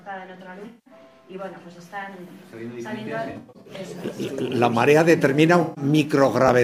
cortada en otra luna y bueno, pues están saliendo La marea determina microgravedad